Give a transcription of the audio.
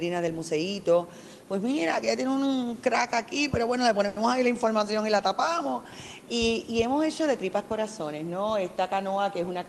vitrinas del museíto. Pues mira, que ya tiene un crack aquí, pero bueno, le ponemos ahí la información y la tapamos. Y, hemos hecho de tripas corazones, ¿no? Esta canoa, que es una